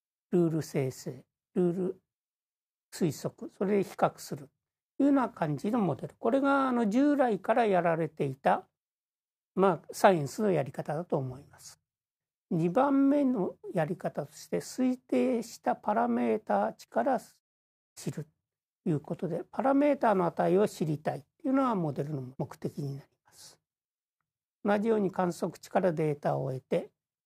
ルール生成ルール推測それで比較するというような感じのモデルこれがあの従来からやられていたまあ、サイエンスのやり方だと思います。2番目のやり方として推定したパラメータ値から知るということでパラメータの値を知りたいというのはモデルの目的になります。同じように観測値からデータを得て、